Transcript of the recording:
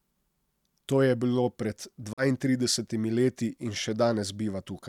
To je bilo pred dvaintridesetimi leti in še danes biva tukaj.